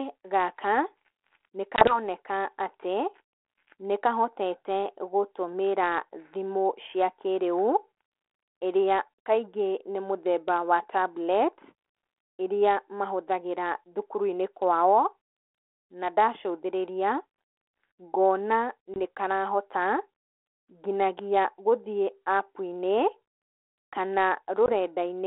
gaka nĩkaroneka atĩ nĩkahotete gũtũmĩra thimũ cia kĩrĩu ĩrĩa kaingĩ nĩ mũthemba wa tablet ĩria mahũthagĩra thukuru-inĩ kwao. Na ndacũthĩrĩria ngona nĩkarahota nginagia gũthiĩ App-inĩ kana rũrenda-inĩ